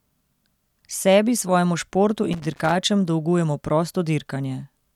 Sebi, svojemu športu in dirkačem dolgujemo prosto dirkanje.